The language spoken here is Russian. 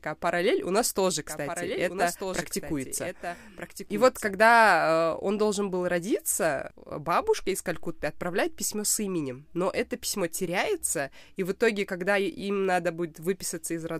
такая параллель. У нас тоже, кстати, это практикуется. И вот когда э, он должен был родиться, бабушка из Калькутты отправляет письмо с именем, но это письмо теряется, и в итоге, когда им надо будет выписаться из